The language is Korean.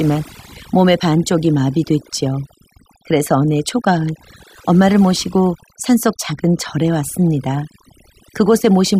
몸의 반쪽이 마비됐죠 그래서 어느 초가을 엄마를 모시고 산속 작은 절에 왔습니다. 그곳에 모신